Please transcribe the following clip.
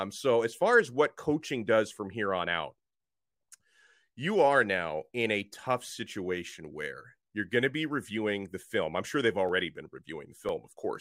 so, as far as what coaching does from here on out, you are now in a tough situation where you're going to be reviewing the film. I'm sure they've already been reviewing the film, of course,